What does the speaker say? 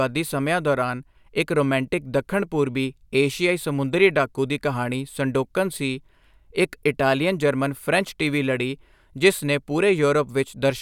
ਸਮਿਆਂ ਦੌਰਾਨ ਇੱਕ ਰੋਮਾਂਟਿਕ ਦੱਖਣ ਪੂਰਬੀ ਏਸ਼ੀਆਈ ਸਮੁੰਦਰੀ ਡਾਕੂ ਦੀ ਕਹਾਣੀ ਸੰਡੋਕਨ ਸੀ, ਇੱਕ ਇਟਾਲੀਅਨ ਜਰਮਨ ਫ੍ਰੈਂਚ ਟੀਵੀ ਲੜੀ ਜਿਸ ਨੇ ਪੂਰੇ ਯੂਰਪ ਵਿੱਚ ਦਰਸ਼ਕਾਂ